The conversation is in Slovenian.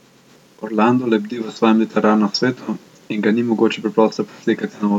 Orlando lebdi v svojem literarnem svetu in ga ni mogoče preprosto preslikati na